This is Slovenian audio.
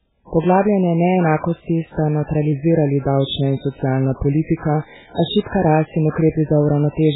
Poglabljanje neenakosti sta nevtralizirali davčna in socialna politika, a šibka rast in ukrepi za uravnoteženje